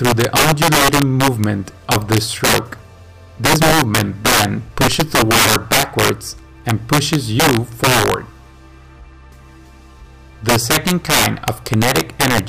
through the undulating movement of the stroke. This movement then pushes the water backwards and pushes you forward. The second kind of kinetic energy